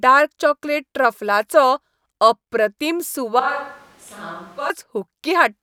Dark chocolate ट्रफलाचो अप्रतीम सुवाद सामकोच हुक्की हाडटा.